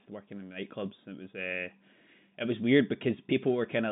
working in nightclubs. It was uh, it was weird because people were kind of